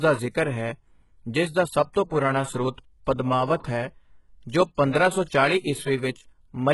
ਦਾ ਜ਼ਿਕਰ ਹੈ, ਜਿਸ ਦਾ ਸਭ ਤੋਂ ਪੁਰਾਣਾ ਸਰੋਤ ਪਦਮਾਵਤ ਹੈ, ਜੋ ਪੰਦਰਾਂ ਸੌ ਚਾਲ੍ਹੀ ਈਸਵੀ ਵਿੱਚ